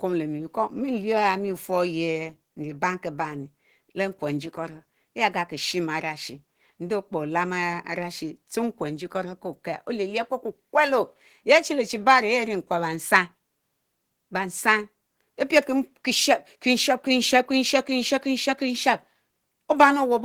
enri bamkibanni, leh efor ehh nkwerr njikoro trazakishime Arashi nde okperr olam Arashi tsue nkwerr njikoro kó Kél olielie ahh Kwelkákwello. yeachiuchibaro yeah arie nkwerr bansam, bamsan beh pie kim shep kim shep kimshep .) Obani owop